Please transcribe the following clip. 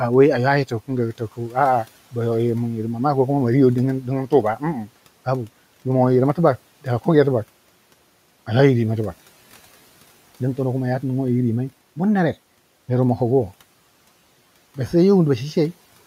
ba wai a ywa yir tu kingi tu a a bayomin yir mamaki ko dingin tu ba a a babu moyirma tibak daka koguyeu a ywa yir rimai tibak din tono yatu nigoi yir rimai bur nere ner wu ma kogu wo, ba sisei yo wundu ba cecei